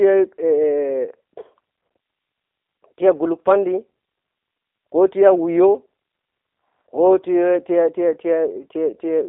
tiya tiya ghuluk ɓhanɗhi ko tiya whuyo ko tiya tiya tiya tiya tiya